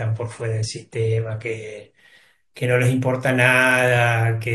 están por fuera del sistema, que, que no les importa nada,